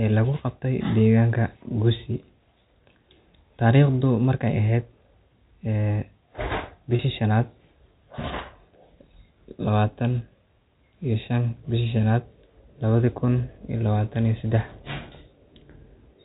oo lagu qabte deeganka gusii, tariqdu markeey eheed bisha shanad labaatan iyo shan labadi kun iyo labaatan iyo sedex,